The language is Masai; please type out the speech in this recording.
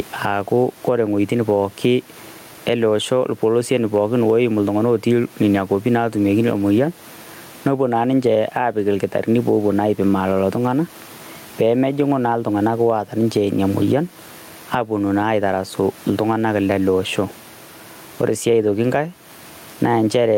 akuu oree ng'oitin pookin elee osho ilpolosien pookin oimuu iltung'anaak ooti nena kuapin naati ina moyian neepuo naa ninche aapik ilkitarini peepuo naa ninche aaipin lelo tung'anak , peemeing'u naa iltung'anaak oataa ina moyian , aaponu naa aitarasu iltung'anaak leele osho , ooree sii aitoki nkae naa nchere